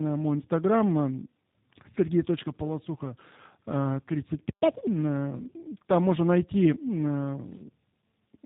мой инстаграм, sergey.полосуха, 35. Там можно найти